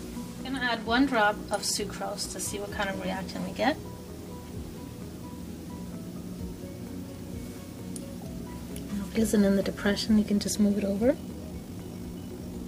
add one drop of sucrose to see what kind of reaction we get. Now if it isn't in the depression, you can just move it over.